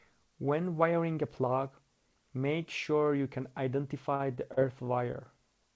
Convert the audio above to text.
When wiring a plug, make sure you can identify the earth wire